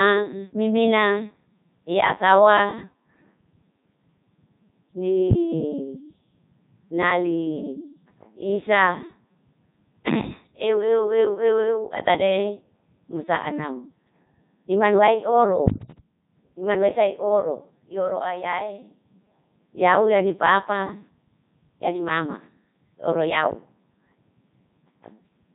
mimila iasawa ni nali isa euw ewu euw euw atade musa'a nama imanuai oro, imanuai sai oro ioro ayaey yeu yari papa, yari mama, oro yau.